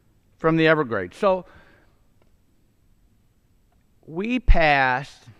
from the Everglades. So we passed,